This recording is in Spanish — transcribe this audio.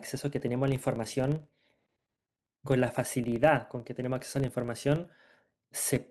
acceso que tenemos a la información, con la facilidad con que tenemos acceso a la información, se